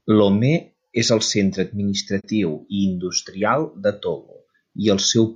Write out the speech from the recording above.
Lomé és el centre administratiu i industrial de Togo i el seu